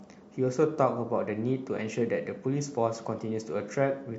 he also talked about the need to ensure that the police force continues to attract